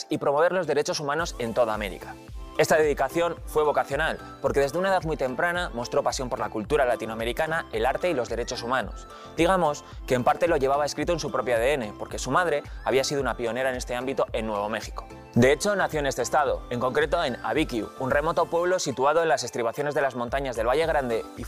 y promover los derechos humanos en toda América. Esta dedicación fue vocacional, porque desde una edad muy temprana mostró pasión por la cultura latinoamericana, el arte y los derechos humanos. Digamos que en parte lo llevaba escrito en su propio ADN, porque su madre había sido una pionera en este ámbito en Nuevo México. De hecho, nació en este estado, en concreto en Abiquiu, un remoto pueblo situado en las estribaciones de las montañas del Valle Grande, y